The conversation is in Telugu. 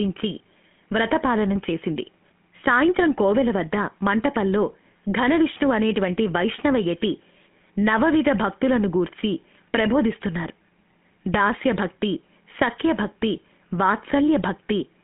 భుజించి వ్రతపాలనం చేసింది సాయంత్రం కోవెల వద్ద మంటపంలో ఘనవిష్ణు అనేటువంటి వైష్ణవ యతి నవవిధ భక్తులను గూర్చి ప్రబోధిస్తున్నారు దాస్యభక్తి సఖ్యభక్తి వాత్సల్య భక్తి